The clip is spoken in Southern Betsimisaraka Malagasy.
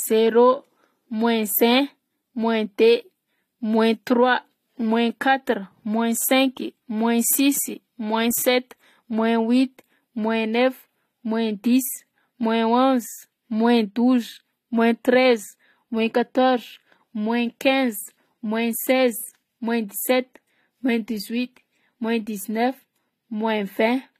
Zéro, moins un, moins deux, moins trois, moins quatre, moins cinq, moins six, moins sept, moins huit, moins neuf, moins dix, moins onze, moins douze, moins treize, moins quatorze, moins quinze, moins seize, moins dix sept, moins dix huit, moins dix neuf, moins vingt.